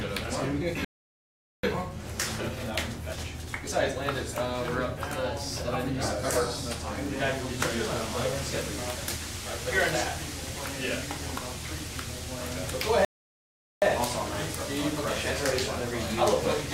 Besides, land uh, we're up to seven. You're in that. Yeah. go ahead. You put the chance rates whenever you. I love what